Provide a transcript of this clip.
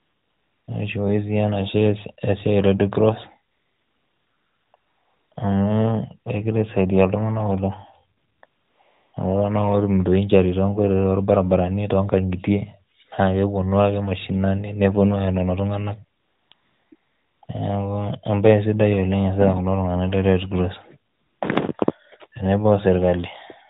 nekishukoki sii enashe esiai e Red Cross amuu kegira aisaidia iltung'anak oleng'.Kulo tung'anak otumito injury tonkoitoi tonkang'itie, naa keponu aake mashinani neponu aaya lelo tung'anak niaku embaye sidai oleng iasita kulo tung'anak le Red Cross teebo o serkali,